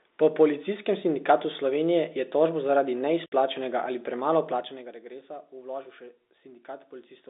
Po Policijskem sindikatu Slovenije je tožbo zaradi neizplačanega ali premalo plačanega regresa vložil še Sindikat policistov